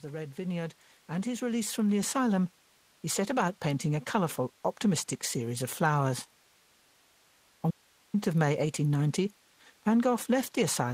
the Red Vineyard and his release from the asylum, he set about painting a colourful, optimistic series of flowers. On 16th of May 1890, Van Gogh left the asylum